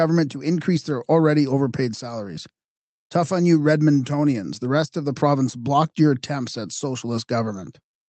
government to increase their already overpaid salaries. Tough on you, Redmontonians. The rest of the province blocked your attempts at socialist government.